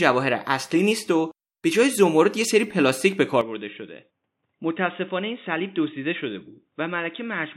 جواهر اصلی نیست و به جای زمرد یه سری پلاستیک به کار برده شده متاسفانه این صلیب دزدیده شده بود و ملکه مجبور